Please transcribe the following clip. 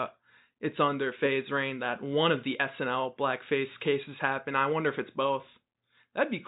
it's under Fey's reign that one of the SNL blackface cases happened. I wonder if it's both. That'd be